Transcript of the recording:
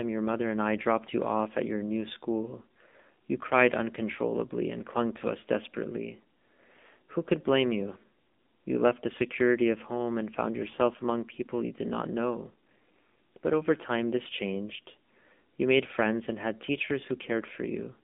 your mother and I dropped you off at your new school. You cried uncontrollably and clung to us desperately. Who could blame you? You left the security of home and found yourself among people you did not know. But over time, this changed. You made friends and had teachers who cared for you.